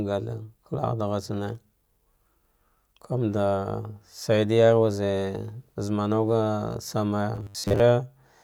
gare gulabaghtsane kamɗa sa yeɗa yarwe ze ze manawga samaya shiri